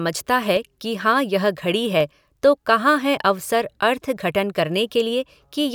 समझता है कि हाँ यह घड़ी है तो कहां है अवसर अर्थघटन करने के लिए कि